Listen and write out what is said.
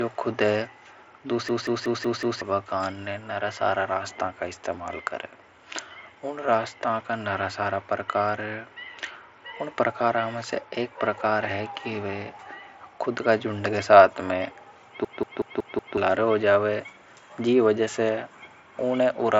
जो खुदे दूसरी जाबा कान ने नरा सारा रास्ता का इस्तेमाल करें। उन रास्ता का नरा सारा प्रकार है। उन प्रकाराम से एक प्रकार है कि वे खुद का जुन्द के साथ में लारे हो जावे जी वज़े से उन्हें उन